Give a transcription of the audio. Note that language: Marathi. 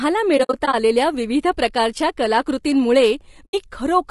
तुम्हाला मिळवता आलेल्या विविध प्रकारच्या कलाकृतींमुळे मी खरोखरच